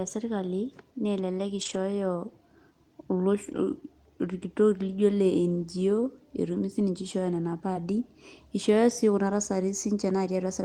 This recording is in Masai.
serkali naa elelek eishooyo irkutot laijo le NGOs etumi sii ninye eishooyo nena paadi, eishooyo sii kuna tasati sii ninje kuna sapuki naati atua